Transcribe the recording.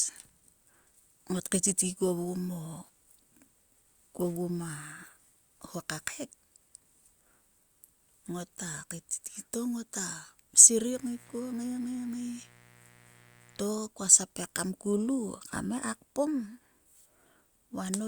ngot kaettigi kuo vgum o kuo vgum a ho ka khek. Ngota kaettigi to ngota serei ngai to ka sap ekam ko lu kam ngai kpom va